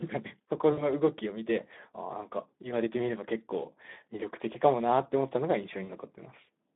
かね、心の動きを見て、ああ、なんか言われてみれば結構魅力的かもなって思ったのが印象に残ってます。